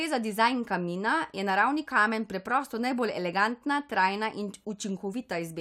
za dizajn kamina, je naravni kamen preprosto najbolj elegantna, trajna in učinkovita